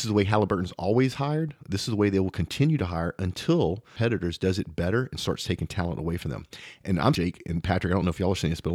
is the way Halliburton's always hired. This is the way they will continue to hire until competitors does it better and starts taking talent away from them. And I'm Jake and Patrick. I don't know if y'all are seeing this, but a